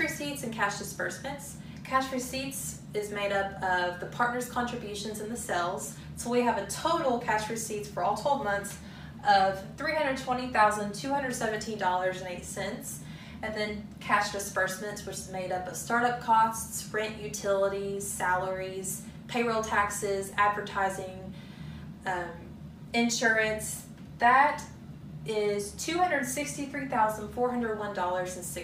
receipts and cash disbursements. Cash receipts is made up of the partner's contributions and the sales. So we have a total cash receipts for all 12 months of $320,217.08. And then cash disbursements, which is made up of startup costs, rent, utilities, salaries, payroll taxes, advertising, um, insurance. That is $263,401.60.